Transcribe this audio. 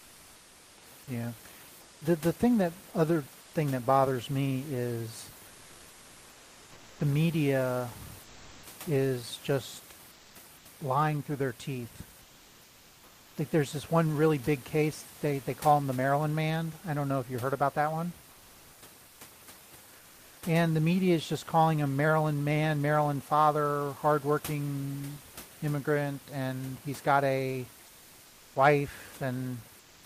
Yeah. The the thing that other thing that bothers me is the media is just lying through their teeth. Like there's this one really big case. They they call him the Maryland Man. I don't know if you heard about that one. and the media is just calling him Maryland man, Maryland father, hardworking immigrant, and he's got a wife and